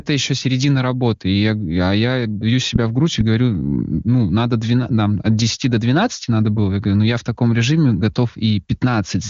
это еще середина работы. И я, а я бью себя в грудь и говорю, ну, надо 12, нам от 10 до 12 надо было. Я говорю, ну, я в таком режиме готов и 15